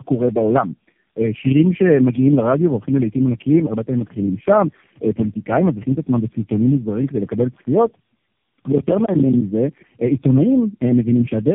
קורה בעולם. שירים שמגיעים לרדיו והופכים ללהיטים ענקיים, הרבה פעמים מתחילים שם. פוליטיקאים מבריחים את עצמם בסרטונים מוזרים כדי לקבל צפיות. ויותר מעניין מזה, אה, עיתונאים אה, מבינים שהדרך